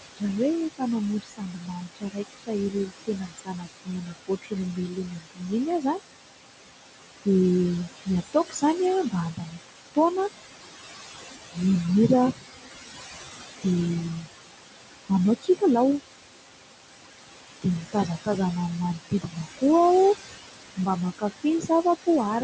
Raha hoe mpanamory sambon-danitra raikitra irery teny amin'ny zana-bolana voatr'olombelona eny ambony eny aho izany de ny ataoko izany a mba handaniako fotoana: miheno hira aho, de manao kilalao, de mitazatazana ny manodidina koa aho mba mankafy ny